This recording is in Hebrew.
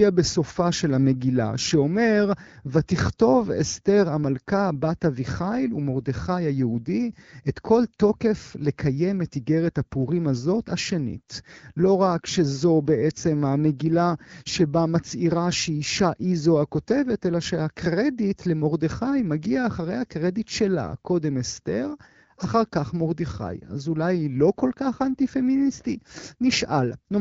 בסופה של המגילה, שאומר, ותכתוב אסתר המלכה בת אביחיל ומרדכי היהודי את כל תוקף לקיים את איגרת הפורים הזאת השנית. לא רק שזו בעצם המגילה שבה מצהירה שאישה היא זו הכותבת, אלא שהקרדיט למרדכי מגיע אחרי הקרדיט שלה, קודם אסתר. אחר כך מרדכי, אז אולי לא כל כך אנטי-פמיניסטי? נשאל,